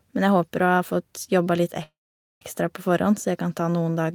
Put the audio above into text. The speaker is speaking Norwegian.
Men jeg håper å ha fått jobba litt ekstra på forhånd så jeg kan ta noen dager